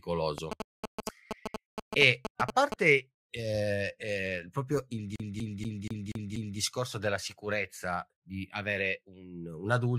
pericoloso. E a parte eh, eh, proprio il discorso della sicurezza di avere un, un adulto